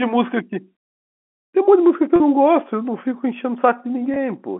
de música aqui. Tem um monte de música que eu não gosto, eu não fico enchendo o saco de ninguém, poxa.